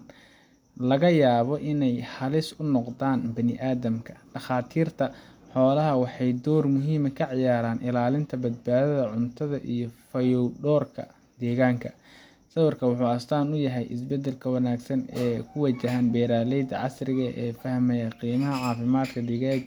laga yaabo inay halis u noqdaan bini’aadamka. Dhakhaatiirta xoolaha waxay door muhiim ah ka ciyaaraan ilaalinta badbaadada cuntada iyo fayodhowrka deegaanka. Sawirkan wuxuu astaan u yahay isbeddel wanaagsan oo ku wajahan beeralayda casriga ah ee fahmay qiimaha caafimaadka digaagga